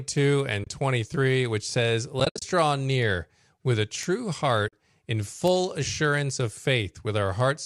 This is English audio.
22 and 23, which says, Let us draw near with a true heart in full assurance of faith, with our hearts